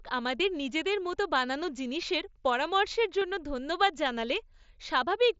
আমাদের নিজের মতো বানানো জিনিসের পরামর্শের জন্য ধন্যবাদ জানালে স্বাভাবিকভাবেই